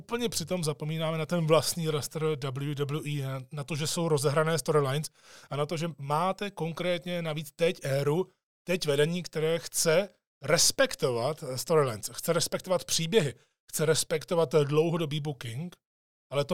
Úplně přitom zapomínáme na ten vlastní roster WWE, na to, že jsou rozehrané storylines a na to, že máte konkrétně navíc teď éru, teď vedení, které chce respektovat storylines, chce respektovat příběhy, chce respektovat dlouhodobý booking, ale to